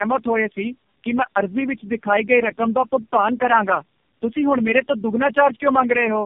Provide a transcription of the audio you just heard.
ਸਹਿਮਤ ਹੋਏ ਸੀ ਕਿ ਮੈਂ ਅਰਜ਼ੀ ਵਿੱਚ ਦਿਖਾਈ ਗਈ ਰਕਮ ਦਾ ਭੁਗਤਾਨ ਕਰਾਂਗਾ। ਤੁਸੀਂ ਹੁਣ ਮੇਰੇ ਤੋਂ ਦੁੱਗਣਾ ਚਾਰਜ ਕਿਉਂ ਮੰਗ ਰਹੇ ਹੋ?